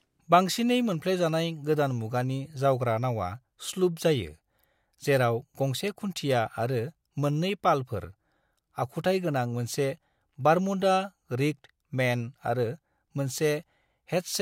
बांसिनै मोनफ्लेजानाय गोदान मुगानि जावग्रा नावा स्लूप जायो, जेराव गंसे खुन्थिया आरो मोननै पालफोर, आखुथाय गोनां मोनसे बारमूडा रिग्ड मेन आरो मोनसे हेडसेल